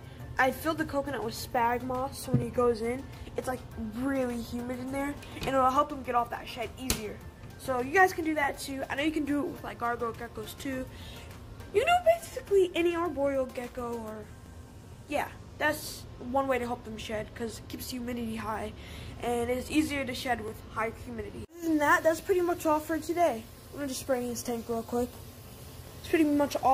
I filled the coconut with spag moss, so when he goes in, it's like really humid in there, and it'll help him get off that shed easier. So you guys can do that too. I know you can do it with like gargoyle geckos too. You know, basically any arboreal gecko or, yeah, that's one way to help them shed because it keeps humidity high and it's easier to shed with higher humidity. Other than that, that's pretty much all for today. I'm gonna just spray his tank real quick. It's pretty much all